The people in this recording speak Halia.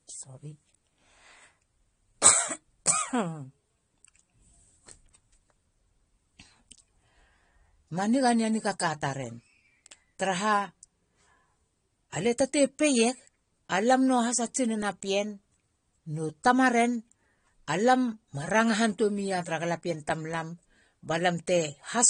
ma niganei a nikaka taren taraha alie tate peiega lam nuahas a tsinana pien no tamaren alam a ranga hantuei ma tara galapien tamlam balamte ha